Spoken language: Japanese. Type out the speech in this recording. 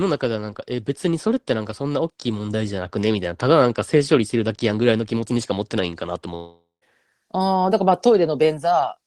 の中ではなんか、え、別にそれってなんかそんな大きい問題じゃなくねみたいな、ただなんか性処理してるだけやんぐらいの気持ちにしか持ってないんかなと思ああ、だからまあトイレの便座、